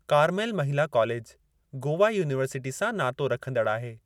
Carmel महिला college Goa university सां नातो रखंदड़ु आहे।